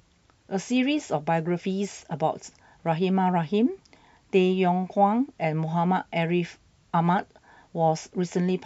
a series of biographies about Rahimah Rahim Tay Yong Kwang and Muhammad Ariff Ahmad was recently